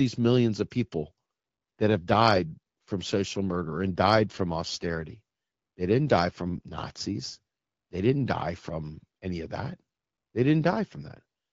these millions of people that have died from social murder and died from austerity, they didn't die from Nazis. They didn't die from any of that. They didn't die from that.